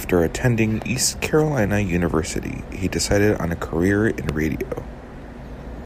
After attending East Carolina University, he decided on a career in radio.